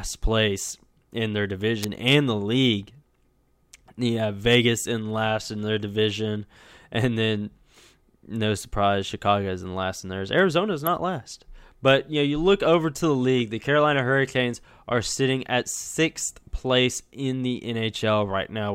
last place in their division and the league. Yeah, Vegas in last in their division, and then no surprise, Chicago is in last in theirs. Arizona is not last. But you know, you look over to the league. The Carolina Hurricanes are sitting at sixth place in the NHL right now